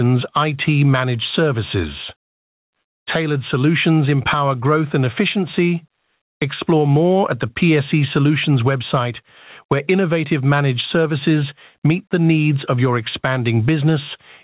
IT managed services. Tailored solutions empower growth and efficiency. Explore more at the PSee Solutions website, where innovative managed services meet the needs of your expanding business,